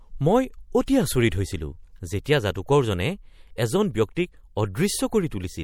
মই অতি আচৰিত হৈছিলো যেতিয়া যাদুকৰজনে এজন ব্যক্তিক অদৃশ্য কৰি তুলিছিল!